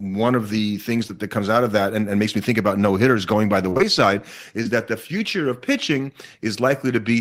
one of the things that, that comes out of that and, and makes me think about no hitters going by the wayside is that the future of pitching is likely to be